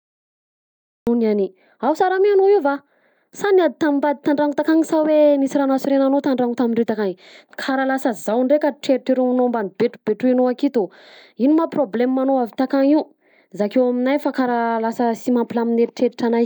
Karaha anao niany e, ao sara mi enao io va sa niady tamin-bady tan-dragno takany sa hoe misy raha nahasorena anao tan-dragno tamindreo takany? Karaha lasa zao ndreka treritrerominao mbany betrobetrohinao aketo ino ma prôblemanao avy takany io? Zakay aminahy fa karaha lasa sy mampilaminy heritreritranahy